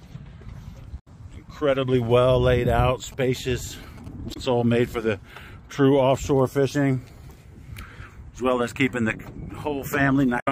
Incredibly well laid out, spacious console made for the true offshore fishing as well as keeping the whole family nice